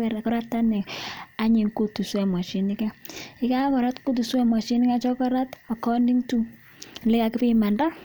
anan